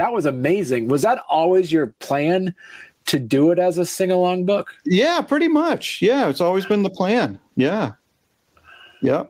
that was amazing. Was that always your plan to do it as a sing along book? Yeah, pretty much. Yeah, it's always been the plan. Yeah, yeah.